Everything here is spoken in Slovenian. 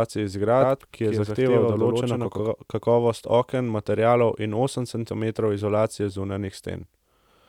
izolaciji zgradb, ki je zahteval določeno kakovost oken, materialov in osem centimetrov izolacije zunanjih sten.